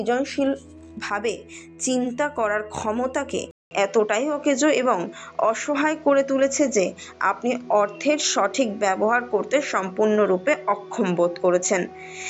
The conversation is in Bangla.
সৃজনশীল ভাবে চিন্তা করার ক্ষমতাকে এতটাই অকেজ এবং অসহায় করে তুলেছে যে আপনি অর্থের সঠিক ব্যবহার করতে সম্পূর্ণরূপে অক্ষম বোধ করেছেন